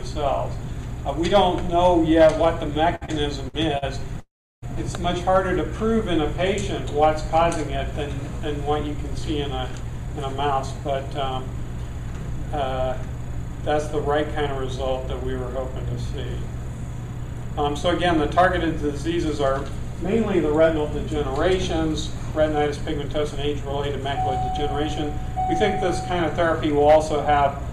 cells. Uh, we don't know yet what the mechanism is. It's much harder to prove in a patient what's causing it than, than what you can see in a, in a mouse, but um, uh, that's the right kind of result that we were hoping to see. Um, so again, the targeted diseases are mainly the retinal degenerations, retinitis pigmentosa and age-related macular degeneration. We think this kind of therapy will also have